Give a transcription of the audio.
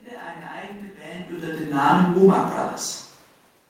eine eigene Band unter dem Namen "Womack Brothers".